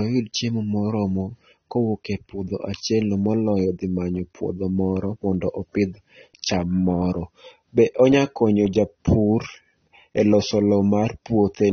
oyud chiemo moromo kowuok epuodho achielno moloyo dhi manyo puodho moro mondo opidh cham moro. Be onya konyo japur eloso lowo mar puothe